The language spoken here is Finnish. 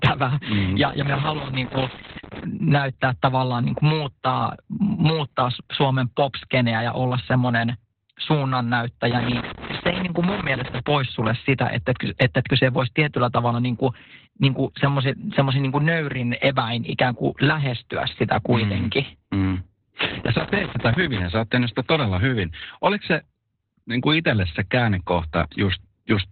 mm. ja, ja me haluan niin kuin näyttää tavallaan niin kuin muuttaa, muuttaa Suomen popskeneä ja olla semmoinen – suunnannäyttäjä, niin se ei niin kuin mun mielestä pois sulle sitä, että etkö, että se voisi tietyllä tavalla niin kuin, niin kuin semmoisin niin nöyrin eväin ikään kuin lähestyä sitä mm. kuitenkin. Mm, mm. Ja sä teet sitä hyvin ja sä oot tehnyt sitä todella hyvin. Oliko se niin kuin itselle se käännekohta just, just